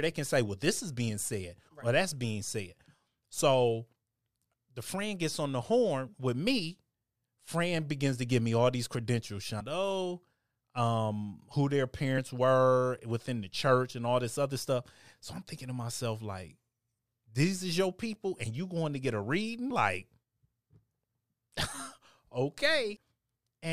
they can say, well, this is being said, right. or that's being said. So the friend gets on the horn with me Fran begins to give me all these credentials, Shonda. Oh, um, who their parents were within the church and all this other stuff. So I'm thinking to myself, like, these is your people, and you going to get a reading? Like, okay.